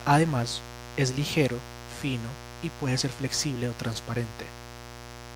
Además es ligero, fino y puede ser flexible o transparente.